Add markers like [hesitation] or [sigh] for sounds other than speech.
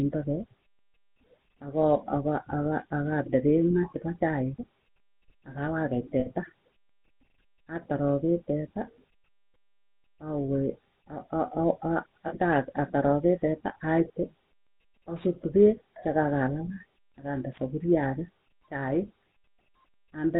peek maa chipo chaiki, akawakei [hesitation] teta. Atar akee teta awee atar akee teta aitu [hesitation] asutu peek chekakalalany akande sapuryee ake chaik. Andene